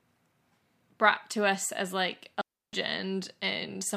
brought to us as like a legend and